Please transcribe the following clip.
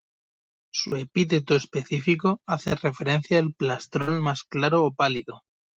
Su epíteto específico hace referencia al plastrón más claro o pálido.